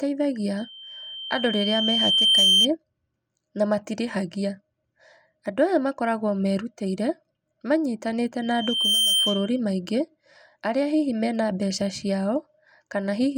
nĩũteithagia andũ rĩrĩa me hatĩkainĩ, na matirĩhagia. Andũ ata makoragwo merutĩire, manyitanĩte na andũ kuuma mabũrũri maingĩ, arĩa hihi mena mbeca ciao, kana hihi